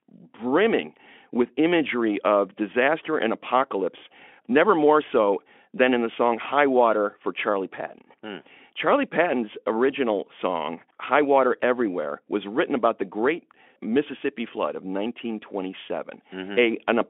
brimming with imagery of disaster and apocalypse, never more so than in the song High Water for Charlie Patton. Mm. Charlie Patton's original song, High Water Everywhere, was written about the great Mississippi flood of 1927, mm-hmm. a, an